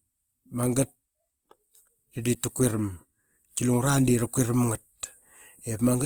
Magat da diip ta kuram. Qaitki lungra de rakuram ngat ip magat